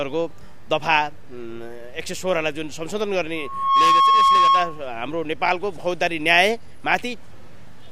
दफा एक सय सोह्रलाई जुन संशोधन गर्ने लिएको छ यसले गर्दा हाम्रो नेपालको फौजदारी न्यायमाथि